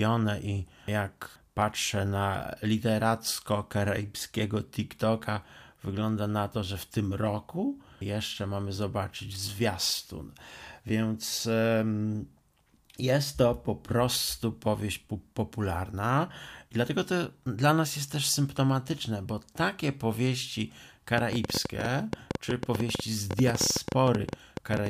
kupione i jak patrzę na literacko-karaibskiego TikToka, wygląda na to, że w tym roku jeszcze mamy zobaczyć zwiastun. Więc jest to po prostu powieść popularna. dlatego to dla nas jest też symptomatyczne, bo takie powieści karaibskie, czy powieści z diaspory